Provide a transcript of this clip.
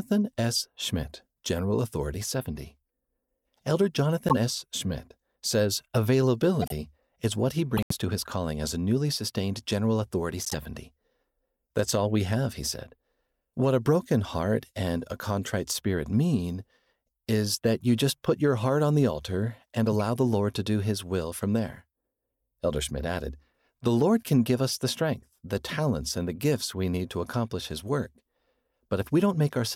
S. Schmidt, General Authority 70. Elder Jonathan S. Schmidt says availability is what he brings to his calling as a newly sustained General Authority 70. That's all we have, he said. What a broken heart and a contrite spirit mean is that you just put your heart on the altar and allow the Lord to do his will from there. Elder Schmidt added, The Lord can give us the strength, the talents, and the gifts we need to accomplish his work. But if we don't make ourselves